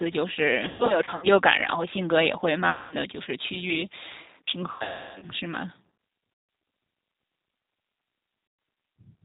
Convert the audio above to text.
子就是更有成就感，然后性格也会慢的就是趋于平和，这样是吗？